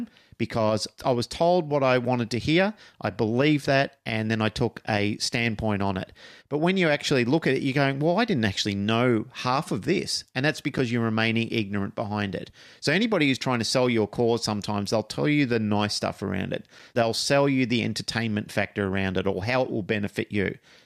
because I was told what I wanted to hear. I believed that, and then I took a standpoint on it. But when you actually look at it, you're going, well, I didn't actually know half of this. And that's because you're remaining ignorant behind it. So anybody who's trying to sell your cause sometimes, they'll tell you the nice stuff around it. They'll sell you the entertainment factor around it or how it will benefit you.